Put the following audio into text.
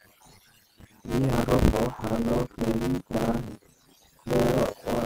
Biyaha roobka waxa loo kaydin karaa beero waara.